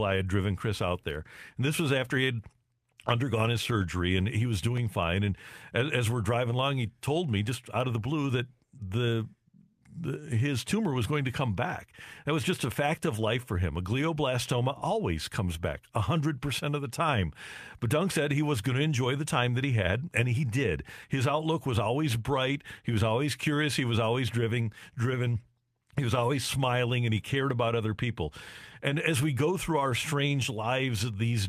I had driven Chris out there, and this was after he had undergone his surgery, and he was doing fine. And as, as we're driving along, he told me just out of the blue that the his tumor was going to come back. That was just a fact of life for him. A glioblastoma always comes back 100% of the time. But Dunk said he was going to enjoy the time that he had, and he did. His outlook was always bright. He was always curious. He was always driven. driven. He was always smiling and he cared about other people. And as we go through our strange lives these